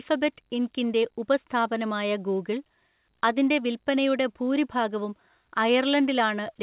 alphabet ഇന്‍കിന്‍റെ ഉപസ്ഥാപനമായ Google‍, അതിന്‍റെ വിൽപ്പനയുടെ ഭൂരിഭാഗവും അയർലണ്ടിലാണ്